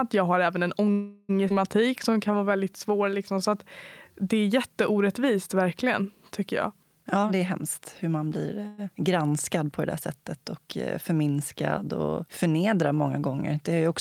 Jag har även en ångestproblematik som kan vara väldigt svår. Liksom. Så att det är jätteorättvist verkligen, tycker jag. Ja, det är hemskt hur man blir eh, granskad på det där sättet och eh, förminskad och förnedrad många gånger. Det har jag också